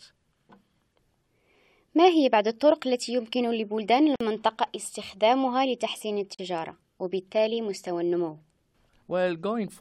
ما هي بعض الطرق التي يمكن لبلدان المنطقة استخدامها لتحسين التجارة؟ وبالتالي مستوى النمو. Well, going